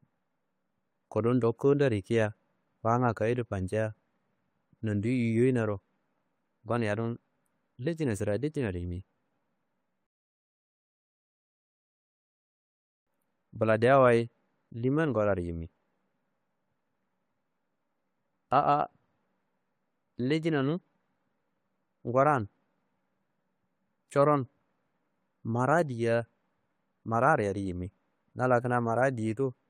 Kudu ndoko kowundaro yukuyiya kongayi kayi do fancia nondiyi yiyoyinaro ngonum yadum lejina sira lejinaro yimi, buladeawayi liman ngorayero yimi. A a lejinanu ngoran coron mara diya mararo yadi yimi, na la kuna mara diye do,